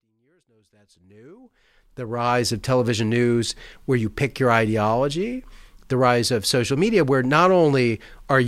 years knows that's new. The rise of television news, where you pick your ideology, the rise of social media, where not only are